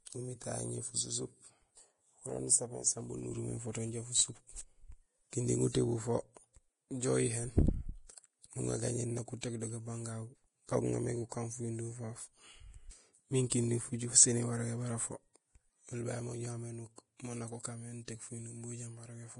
mé bitéék. Nang oli babé, fuyundum bala utéék fo pañéér, nang busaha bubajo bajo, aw bébang fo busaha min fuhay, wala nang busaha bubajut, bésapin sambun min usupin fo to. Do gurégémé gasupéén, aw bésupin fo to min fuhay min gamoon gagu gukahéén nufo, nutéék fo. Nang utéék fo, aw béjaam barogé ban fubilimé érok. To na fuŋanlomé éné yara ajoola éém ajoola mé nak hané mémé. Ajoola mé nak akaan may indé yola. Jiboom jola may miin aboom may nakontaan may fok usupin waaf wawu, fuyundum fafu min uju né ubaaj son yayu yaan ucaméén mé éém, ajoola